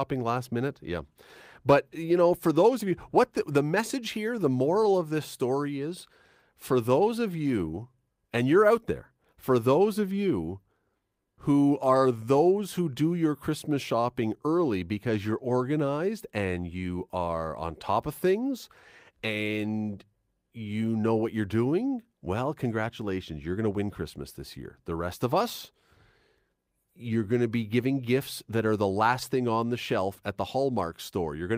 shopping last minute? Yeah. But, you know, for those of you, what the, the message here, the moral of this story is for those of you, and you're out there, for those of you who are those who do your Christmas shopping early because you're organized and you are on top of things and you know what you're doing. Well, congratulations, you're going to win Christmas this year. The rest of us, you're going to be giving gifts that are the last thing on the shelf at the Hallmark store. You're going